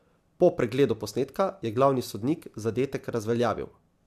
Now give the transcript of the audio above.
Po pregledu posnetka je glavni sodnik zadetek razveljavil.